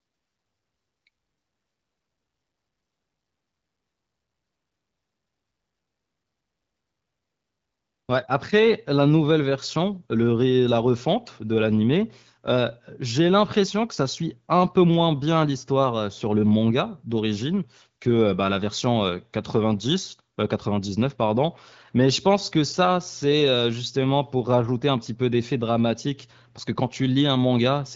Ouais, après la nouvelle version, le, ré- la refonte de l'animé, euh, j'ai l'impression que ça suit un peu moins bien l'histoire euh, sur le manga d'origine que euh, bah, la version euh, 90, euh, neuf pardon. Mais je pense que ça, c'est euh, justement pour rajouter un petit peu d'effet dramatique, parce que quand tu lis un manga, c'est